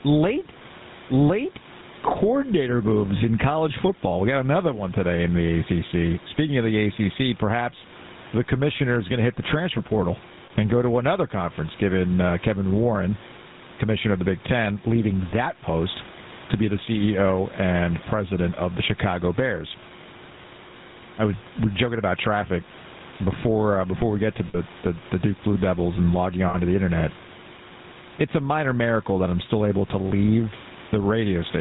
late late coordinator moves in college football. We got another one today in the ACC. Speaking of the ACC, perhaps – the commissioner is going to hit the transfer portal and go to another conference, given uh, Kevin Warren, commissioner of the Big Ten, leaving that post to be the CEO and president of the Chicago Bears. I would, we're joking about traffic before uh, before we get to the, the the Duke Blue Devils and logging on to the internet. It's a minor miracle that I'm still able to leave the radio